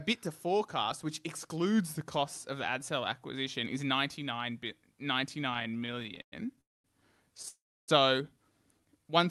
EBITDA forecast, which excludes the costs of the Adshel acquisition, is 99, bi- 99 million. So once